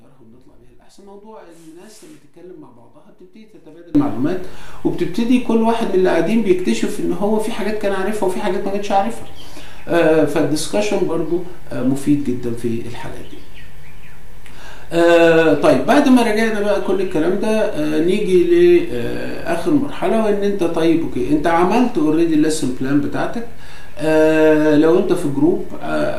ونطلع بيها الأحسن موضوع الناس اللي بتتكلم مع بعضها بتبتدي تتبادل معلومات وبتبتدي كل واحد من اللي قاعدين بيكتشف إن هو في حاجات كان عارفها وفي حاجات ما كانش عارفها آه، فالدسكشن برضو آه، مفيد جدا في الحالات دي آه طيب بعد ما رجعنا بقى كل الكلام ده آه نيجي لاخر آه مرحله وان انت طيب اوكي انت عملت اوريدي الليسن بلان بتاعتك آه لو انت في جروب آه،